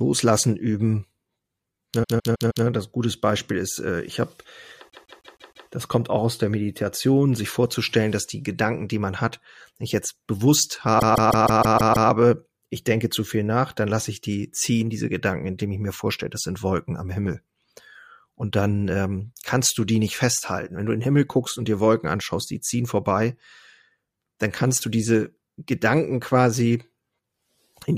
loslassen üben, ja, ne, das gutes Beispiel ist, äh, ich habe, das kommt auch aus der Meditation, sich vorzustellen, dass die Gedanken, die man hat, wenn ich jetzt bewusst habe, ich denke zu viel nach, dann lasse ich die ziehen, diese Gedanken, indem ich mir vorstelle, das sind Wolken am Himmel. Und dann ähm, kannst du die nicht festhalten. Wenn du in den Himmel guckst und dir Wolken anschaust, die ziehen vorbei, dann kannst du diese Gedanken quasi in